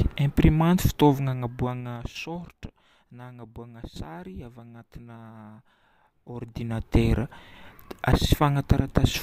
Imprimante fitaovagna anaboahana sôratra na anaboahana sary avy agnatina ordinatera. Asivana taratasy